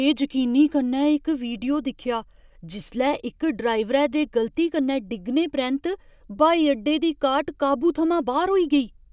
बेजकीनी कन्नै इक वीडियो दिक्खेआ जिसलै इक ड्राइवरै दे गलती कन्नै डिग्गने परैंत्त ब्हाई अड्डे दी कार्ट काबू थमां बाह्‌र होई गेई।